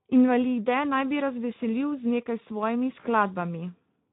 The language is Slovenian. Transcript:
Invalide naj bi razveselil z nekaj svojimi skladbami.